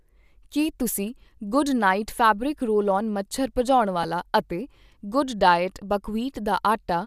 ਕੀ ਤੁਸੀਂ Good Knight fabric roll on ਮੱਛਰ ਭਜਾਉਣ ਵਾਲਾ ਅਤੇ ਗੱਡਡਾਇਟ ਬਕਵੀਟ ਦਾ ਆਟਾ